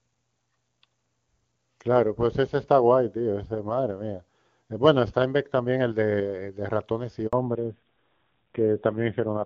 claro, pues ese está guay, tío, ese, madre mía. Eh, bueno, Steinbeck también el de, de Ratones y Hombres, que también hicieron una